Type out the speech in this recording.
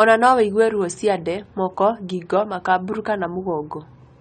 Ona no wĩigue ruo ciande, moko, gingo, Makaburu kana mũgongo